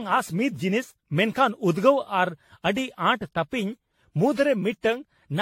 ᱟᱸᱥ ᱢᱤᱫ ᱡᱤᱱᱤᱥ, ᱢᱮᱱᱠᱷᱟᱱ ᱩᱫᱜᱟᱹᱣ ᱟᱨ ᱟᱹᱰᱤ ᱟᱴ ᱛᱟᱹᱯᱤᱧ ᱢᱩᱫᱽᱨᱮ ᱢᱤᱫᱴᱟᱝ